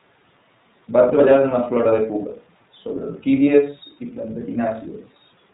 Va treballar en la flora de Cuba, sobre orquídies i plantaginàcies.